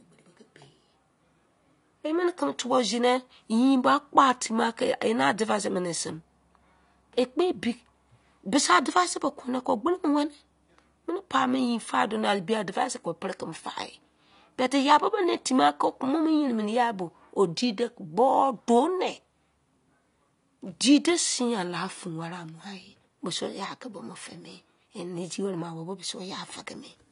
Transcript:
bo ki pei ye i mini kimi tubo zune yin bo a kpo a timi aki eni advice mini kimiisem ekpe ebi misi advice bo ko ne kon gbolomo weni ghem emini paase yin fa duom ebi advise kon pri kinit faebut yabi bone timi aki womo mo yerin mini yai bo wo dide boo duoni di de sinyam ta fun warri a mu ghan e misioyaa ki bome fime ini zi weri emi awou bo misioyaafikime,